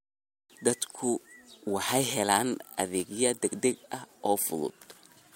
Dadku waxay helaan adeegyo degdeg ah oo fudud.